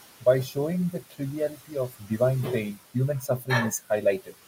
By showing the triviality of divine pain, human suffering is highlighted.